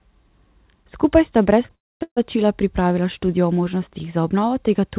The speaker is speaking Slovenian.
Skupaj sta brez plačila pripravila študijo o možnostih za obnovo tega